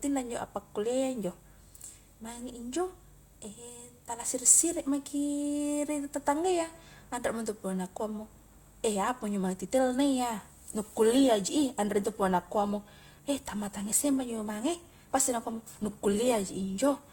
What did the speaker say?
njo appakkulia ia njo, maing injo ehe tala siri-siri maki ri tetangga iyaanremo ntu punna kuammo, eh apa njo mae titelna iya nu kulliah ji i, anremo ntu punna nakuamo eh tammatan sma ji mo mange, pasti nakua nu kulliahji injo,